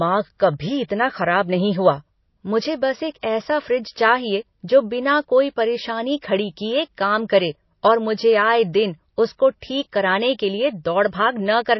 कभी इतना खराब नहीं हुआ। मुझे बस एक ऐसा फ्रिज चाहिए जो बिना कोई परेशानी खड़ी किए काम करे और मुझे आए दिन उसको ठीक कराने के लिए दौड़ भाग न करनी